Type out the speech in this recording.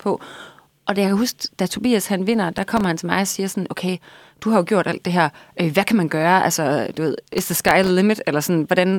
på. Og det, jeg kan huske, da Tobias han vinder, der kommer han til mig og siger sådan, okay, du har jo gjort alt det her, øh, hvad kan man gøre? Altså, du ved, is the sky the limit? Eller sådan, hvordan,